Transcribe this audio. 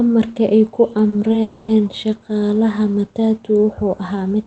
Amarka ay ku amreen shaqaalaha matatu wuxuu ahaa mid